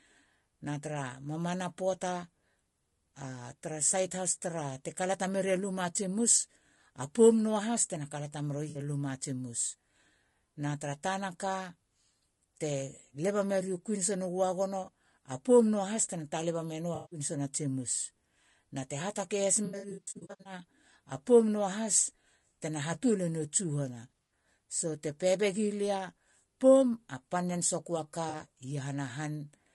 Na tra mamana poata. tra sait has tara te kalata merua luma tsimus. a poum nua has tena kalata merua luma a tsimus. na tara tana ka. te leba meriu kuin sono goagono a poum nua ha. tena talinga menia sono tsimus na te hatakei has meri u tsuhana. te pe begilia poum a panen soku a ka iahana han.